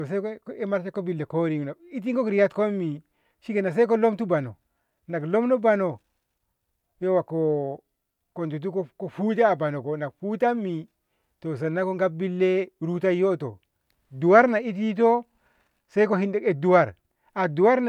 saiko marshe billa korinno ko ko itko riyatkommi shikenan saiko lamtu bono, nako lamtu bono nako lamno bano yawwa ko ditu ko hute a bono, nako hutammi sannan ko gaf ruratayoto duwar na itito saiko hinɗe ko'e duwar a duwar na